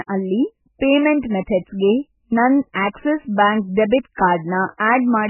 ಅಲ್ಲಿ ಪೇಮೆಂಟ್‌ ಮೆಥಡ್ಸ್‌ಗೆ ನನ್‌ ಆಕ್ಸಿಸ್‌ ಬ್ಯಾಂಕ್ ಡೆಬಿಟ್‌ ಕಾರ್ಡ್ ನ ಆಡ್‌